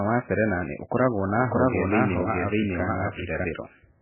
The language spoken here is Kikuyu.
wa Serena nĩ ũkoragwo na honge thĩinĩ wa Afrika ya irathĩro.